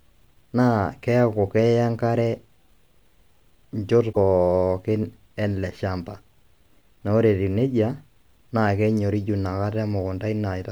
naa keeku keya enkare inchot pookin ele shamba naa ore etiu neija naa kenyoriju inakata emukunda ino